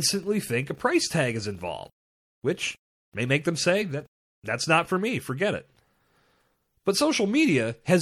instantly think a price tag is involved, which may make them say that that's not for me, forget it. But social media has